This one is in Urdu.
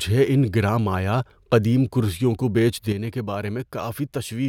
ان گراں مایہ قدیم کرسیوں کو بیچ دینے کے بارے میں کافی تشویش